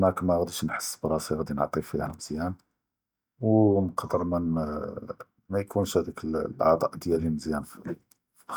מג’אדיש נחס ברסק’ כנעלי פיה מיז’אן, ו מן כתר מן אה כאונש האד אלאעתא דיאלי מיז’אן פ